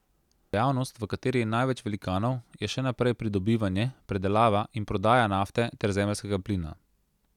Dejavnost, v kateri je največ velikanov, je še naprej pridobivanje, predelava in prodaja nafte ter zemeljskega plina.